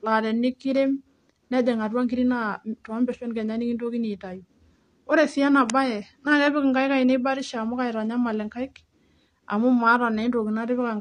laa tenikirem nejing atua inkiri naa tompeshon kenya nikintokini aitayu ore sii ena baye naa kepik inkaik ainei batisho amu kaitanyamal inkaik amu maata nentoki natipika